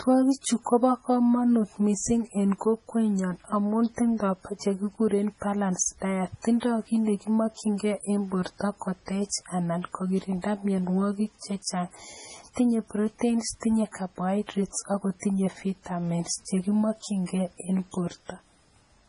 Amitwogik chu, kobo komonut mising en kokwet nyon amu tindoi che kikuren balanced diet. Tindoi kiy ne kimakchinkeiy eng' borto kotech anan kokirindo mianwogik chechang'. Tinye proteins, tinye carbohydrates ago tinye vitamins che kimokchinkeiy en borto.